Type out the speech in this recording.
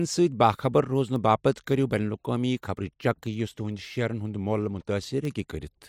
سۭتۍ باخبر روزنہٕ باپتھ کٔرِو بین الاقوٲمی خبرٕ چیک یُس تُہنٛدۍ شیٮٔرَن ہُنٛد مۄل مُتٲثر ہٮ۪کہِ کٔرِتھ۔